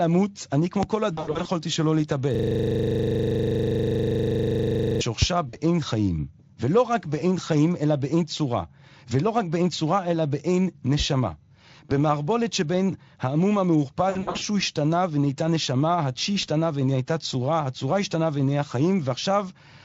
למות, אני כמו כל אדם לא יכולתי שלא להתאבל. שורשה באין חיים. ולא רק באין חיים, אלא באין צורה. ולא רק באין צורה, אלא באין נשמה. במערבולת שבין העמום המעורפל, משהו השתנה ונהייתה נשמה, הצ'י השתנה ונהייתה צורה, הצורה השתנה ונהיה חיים, ועכשיו